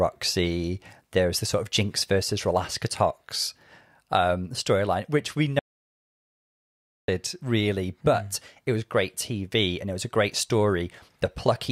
Roxy. There was the sort of Jinkx versus Rolaska Tox um, storyline, which we know edited, really, but mm. it was great TV and it was a great story. The plucky,